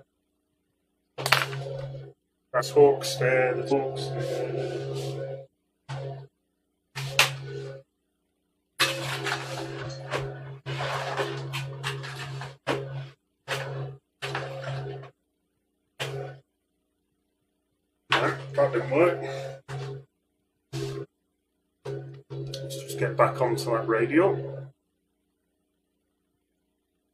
talk stair, the talk stair. didn't work. Let's just get back onto that radio.